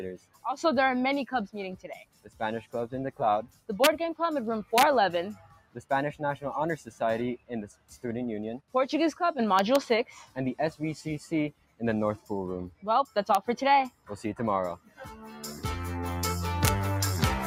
Raiders. Also, there are many clubs meeting today. The Spanish Club's in the cloud. The Board Game Club in room 411. The Spanish National Honor Society in the Student Union. Portuguese Club in Module 6. And the SVCC in the North Pool Room. Well, that's all for today. We'll see you tomorrow.